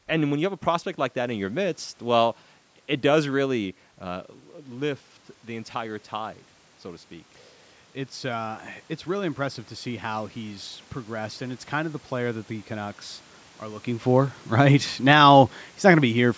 And when you have a prospect like that in your midst, well, it does really uh, lift the entire tide, so to speak. It's uh, it's really impressive to see how he's progressed, and it's kind of the player that the Canucks are looking for right now. He's not going to be here